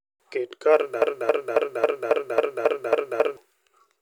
Ket kar dak